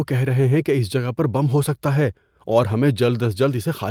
کہہ رہے ہیں کہ اس جگہ پر بم ہو سکتا ہے اور ہمیں جلد از جلد اسے